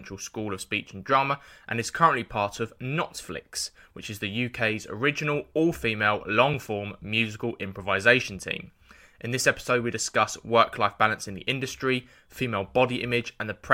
Central School of Speech and Drama and is currently part of Notflix, which is the UK's original all female long form musical improvisation team. In this episode, we discuss work life balance in the industry, female body image, and the